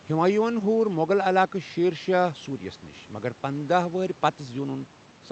ہمایوں یَن ہوٗر مۄغل علاقہٕ شیر شاہ سوریس نِش، مگر پنداہ ؤہرۍ پتہٕ زینُن